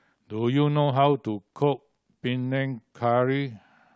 do you know how to cook Panang Curry